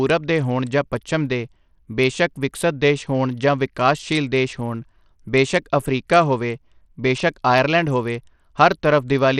ਪੂਰਬ ਦੇ ਹੋਣ ਜਾਂ ਪੱਛਮ ਦੇ, ਬੇਸ਼ੱਕ ਵਿਕਸਤ ਦੇਸ਼ ਹੋਣ ਜਾਂ ਵਿਕਾਸਸ਼ੀਲ ਦੇਸ਼ ਹੋਣ, ਬੇਸ਼ੱਕ ਅਫਰੀਕਾ ਹੋਵੇ, ਬੇਸ਼ੱਕ ਆਇਰਲੈਂਡ ਹੋਵੇ, ਹਰ ਤਰਫ਼ ਦੀਵਾਲੀ